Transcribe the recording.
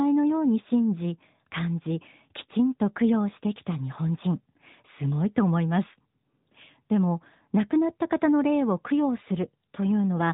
前のように信じ感じきちんと供養してきた日本人すごいと思いますでも亡くなった方の霊を供養するというのは